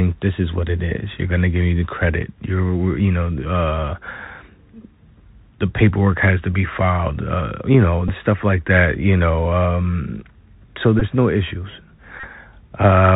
this is what it is. You're going to give me the credit. You're, you know, uh, the paperwork has to be filed, uh, you know, stuff like that, you know. Um, so there's no issues.